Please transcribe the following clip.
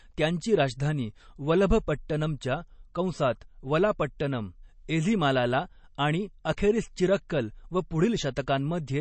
त्यांची राजधानी वलभपट्टनमच्या कंसात वलापट्टनम एझिमालाला आणि अखेरीस चिरक्कल व पुढील शतकांमध्ये